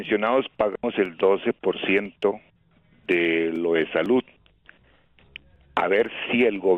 pensionados pagamos el 12% de lo de salud. A ver si el